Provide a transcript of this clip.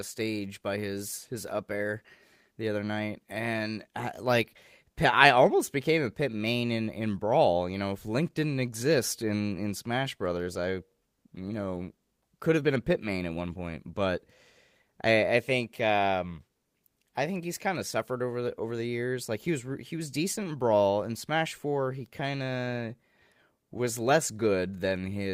stage by his his up air the other night, and uh, like I almost became a pit main in in brawl. You know, if Link didn't exist in in Smash Brothers, I you know could have been a pit main at one point, but I I think. Um, I think he's kind of suffered over the over the years. Like he was he was decent in Brawl and Smash Four. He kind of was less good than his